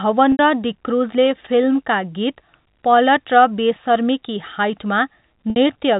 धवन र डिक्रुजले फिल्मका गीत पलट र बेसर्मी की हाइटमा नृत्य